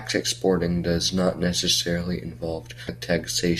exporting does not necessarily involve direct taxation